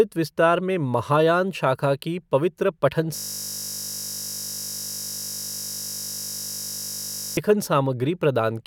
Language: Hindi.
विस्तार में महायान शाखा की पवित्र पठन लेखन सामग्री प्रदान